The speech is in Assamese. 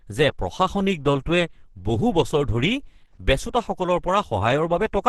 যে প্ৰশাসনিক দলটোৱে বহু বছৰ ধৰি বেচোঁতাসকলৰ পৰা সহায়ৰ বাবে টকা